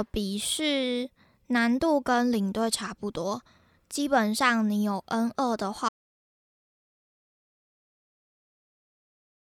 笔试难度跟领队差不多。基本上你有 N 二的话